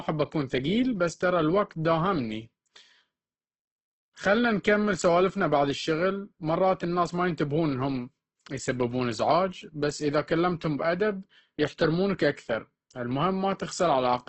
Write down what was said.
أحب أكون ثقيل، بس ترا الوقت داهمني، خلنا نكمل سوالفنا بعد الشغل." مرات الناس ما ينتبهون إنهم يسببون إزعاج، بس إذا كلمتهم بأدب، يحترمونك أكثر. المهم ما تخسر علاقتك،